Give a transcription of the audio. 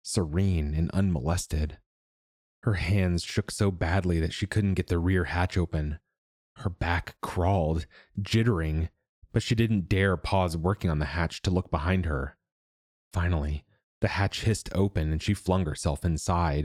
serene and unmolested. Her hands shook so badly that she couldn't get the rear hatch open. Her back crawled, jittering, but she didn't dare pause working on the hatch to look behind her. Finally, the hatch hissed open and she flung herself inside.